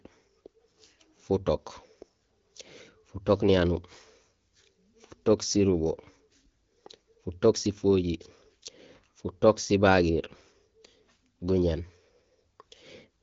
futook, futook niyanuur, futook surubo, futook sifojiir, futook sibagiir, guñéén,